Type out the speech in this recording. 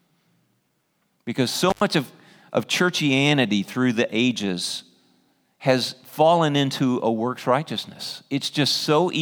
Because so much of, of churchianity through the ages has fallen into a works righteousness. It's just so